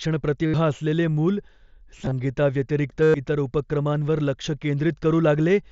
प्रतिभा असलेले मूल संगीताव्यतिरिक्त इतर उपक्रमांवर लक्ष केंद्रित करू लागले,